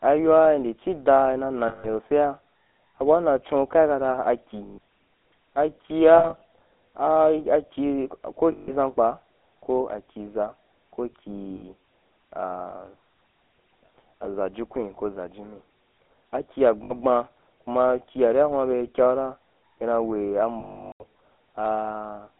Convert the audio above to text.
ayoa undi chi da na nane sosea, abua nma chun kai kata akyi akyia a akyi ko kyiʒa nka ko kyiʒa ko kyi, a ʒa jikwin ko kyi ʒu ji akyia gban gban kuma kyi ari huan bai kyaura be za we ambuu a